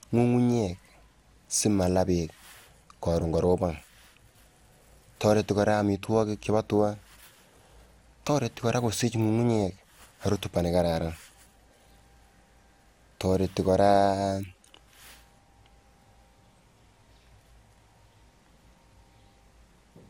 ng'ung'unyek simala beek koron korobon. Toreti kora amitwogik chebo tuga, toreti kora kosich ng'ung'unyek rotuba ne kararan. Toreti kora.